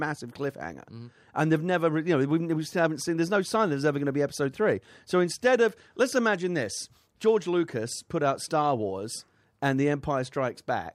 massive cliffhanger, mm-hmm. and they've never you know we, we still haven't seen. There's no sign that there's ever going to be Episode Three. So instead of let's imagine this George Lucas put out Star Wars and The Empire Strikes Back,